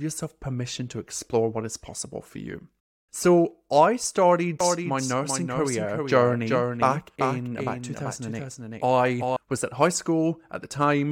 yourself permission to explore what is possible for you. So I started my nursing career journey back in about 2008. I was at high school at the time